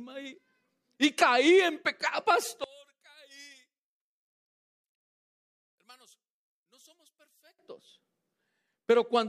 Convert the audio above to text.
y y caí en pecado, pastor, caí. Hermanos, no somos perfectos, pero cuando